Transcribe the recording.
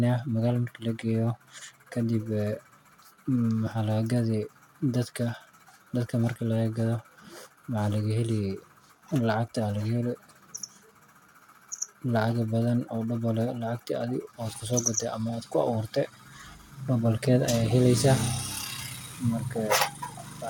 lagu soo gadaa (double) keddib.